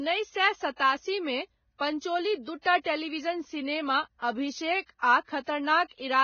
उन्नैस सए सतासी मे पंचोली दूटा टेलीविजन सिनेमा अभिषेक आ खतरनाक